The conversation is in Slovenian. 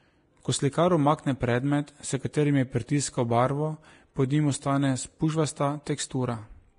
Ko slikar umakne predmet, s katerim je pritiskal barvo, pod njim ostane spužvasta tekstura.